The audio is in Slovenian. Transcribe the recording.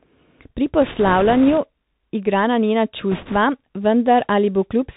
Pri poslavljanju igra na njena čustva, vendar ali bo kljub